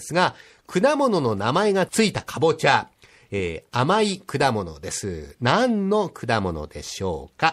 すが、果物の名前がついたかぼちゃ、えー、甘い果物です。何の果物でしょうか